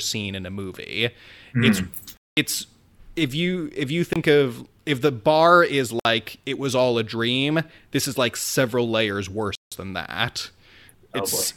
seen in a movie. Mm. It's hmm. it's if you if you think of if the bar is like it was all a dream, this is like several layers worse than that. Oh, it's